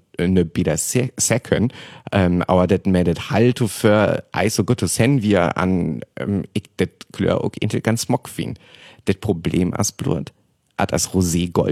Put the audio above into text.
ne wieder säcken, ähm, aber das mehr det Halto für eiso gutto sen wir an ähm, ich das Klör auch intel ganz mock fin. Das Problem as blut, ad as Rosé Gold